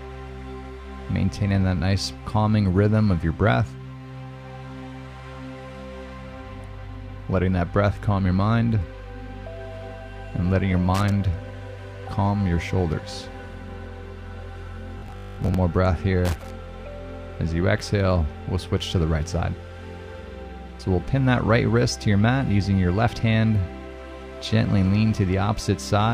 Maintaining that nice calming rhythm of your breath. Letting that breath calm your mind. And letting your mind calm your shoulders. One more breath here. As you exhale, we'll switch to the right side. So we'll pin that right wrist to your mat using your left hand. Gently lean to the opposite side.